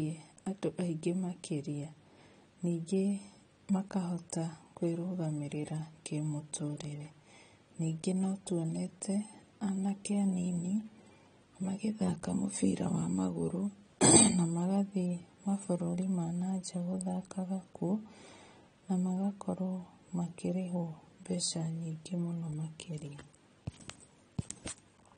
andũ aingĩ makĩrĩa. Ningĩ makahota kũĩrũgamĩrĩra kĩmũtũrire. Ningĩ notuonete anake anini magĩthaka mũbira wa magũrũ, na magathiĩ mabũrũri ma nanja gũthakaha kuo, na magakorwo makĩrĩhwo mbeca nyingĩ mũno makĩria.